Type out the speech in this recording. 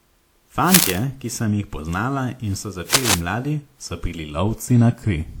Fantje, ki sem jih poznala in so začeli mladi, so bili lovci na kri.